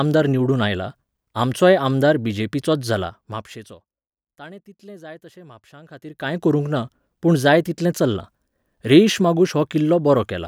आमदार निवडून आयला, आमचोय आमदार बी.जे.पी.चोच जाला, म्हापशेंचो. तांणें तितलें जाय तशें म्हापशांखातीर कांय करूंक ना, पूण जाय तितलें चल्लां. रेईश मागुश हो किल्लो बरो केला.